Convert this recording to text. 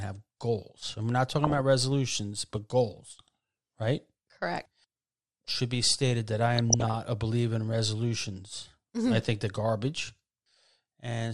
have goals. And we're not talking about resolutions, but goals, right? Correct. Should be stated that I am not a believer in resolutions. Mm-hmm. I think they're garbage. And